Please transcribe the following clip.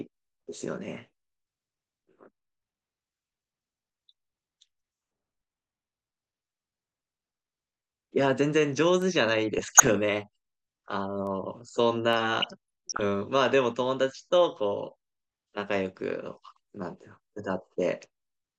いですよね。いや、全然上手じゃないですけどね。あの、そんな、うん、まあでも友達とこう、仲良く、なんていうの、歌って、